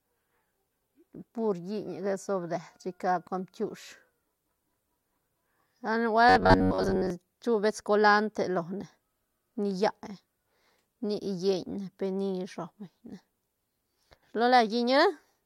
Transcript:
lone pur giñega sob deë chic con bkiush a nubuelt ba nu sane chu bets colandre lone ni ñäe nic lleñ ne pe nish rau beñ ne shilo la lliñga eh,